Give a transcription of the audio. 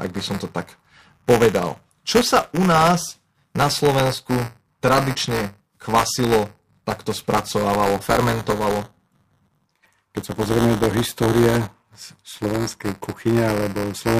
ak by som to tak povedal. Čo sa u nás na Slovensku tradične kvasilo, takto spracovávalo, fermentovalo? Keď sa pozrieme do histórie slovenskej kuchyne alebo